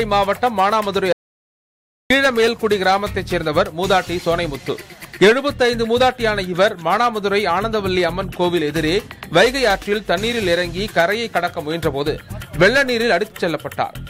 மாவட்டம் மானாமதுரை கீழமேல்குடி கிராமத்தைச் சேர்ந்தவர் மூதாட்டி சோனைமுத்து எழுபத்தைந்து மூதாட்டியான இவர் மானாமதுரை ஆனந்தவல்லி அம்மன் கோவில் எதிரே வைகை ஆற்றில் தண்ணீரில் இறங்கி கரையை கடக்க முயன்றபோது வெள்ள நீரில் அடித்துச் செல்லப்பட்டார்